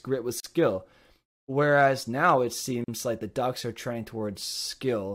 grit with skill. Whereas now it seems like the Ducks are trending towards skill